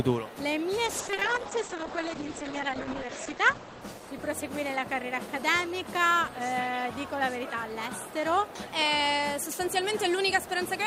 futuro? Le mie speranze sono quelle di insegnare all'università, di proseguire la carriera accademica, eh, dico la verità all'estero. Eh, sostanzialmente l'unica speranza che ho